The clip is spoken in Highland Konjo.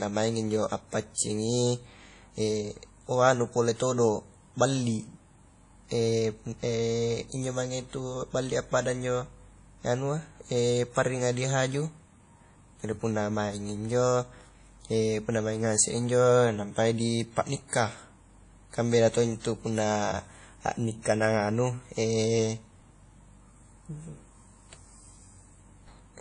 maingi injo appaccingi oh anu pole todo balli, pu injo mange to a balli a pada injo anua parringa di haju, jadi punna maingmi injo, punna maing ngase i injo, nampai di pa nikkah, kan beda tongi intu punna a nikkah nah anu,